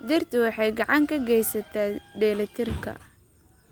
Dhirtu waxay gacan ka geysataa dheellitirka.